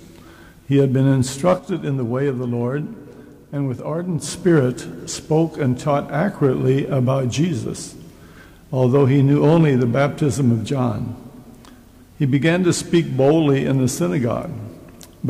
He had been instructed in the way of the Lord, and with ardent spirit spoke and taught accurately about Jesus although he knew only the baptism of John. He began to speak boldly in the synagogue,